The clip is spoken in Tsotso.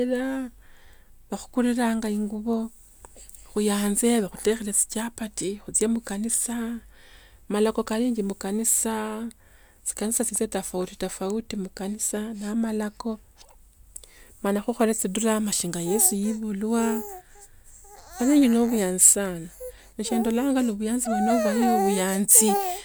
khulaliranga khukularanga ingubo, kuyanze makhuteshile chichapati. khutsie mkanisa, mala kukolanji mkanisa skanisa tsisetafauti tafauti mukanisa na malakho, manakhokachidrama chinga yesu yebulwa, buyanzi sana, nechendola khali buyanzi.